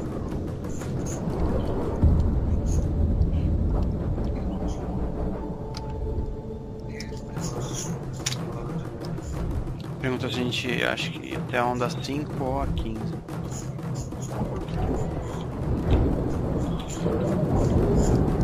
Pergunta se a gente acha que até a onda 5 ou aqui.